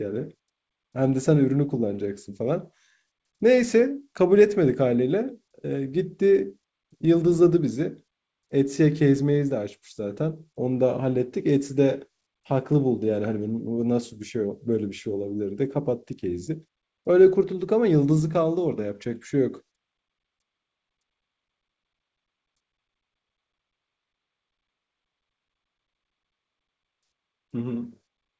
yani? Hem de sen ürünü kullanacaksın falan. Neyse kabul etmedik haliyle. Ee, gitti yıldızladı bizi. Etsy'e kezmeyiz de açmış zaten. Onu da hallettik. Etsy de haklı buldu yani hani bu bu nasıl bir şey o- böyle bir şey olabilir de kapattı case'i. Öyle kurtulduk ama yıldızı kaldı orada yapacak bir şey yok. Hı hı.